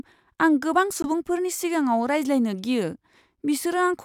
आं गोबां सुबुंफोरनि सिगाङाव रायज्लायनो गियो। बिसोरो आंखौ